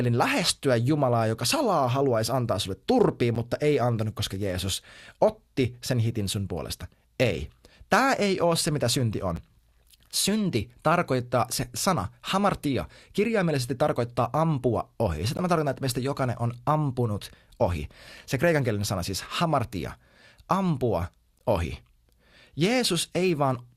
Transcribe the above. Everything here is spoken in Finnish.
lähestyä Jumalaa, joka salaa haluaisi antaa sulle turpiin, mutta ei antanut, koska Jeesus otti sen hitin sun puolesta. Ei. Tämä ei ole se, mitä synti on synti tarkoittaa, se sana hamartia kirjaimellisesti tarkoittaa ampua ohi. Se tämä tarkoittaa, että meistä jokainen on ampunut ohi. Se kreikankielinen sana siis hamartia, ampua ohi. Jeesus ei vaan